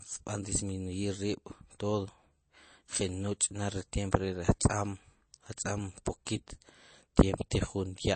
qb'an disminuir rib' wu todo, qi' nuch' ne ri tiempo ri' re atzoom poquito tiempo, ttiijjun ya'